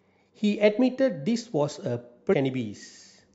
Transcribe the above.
he admitted this was a cannabis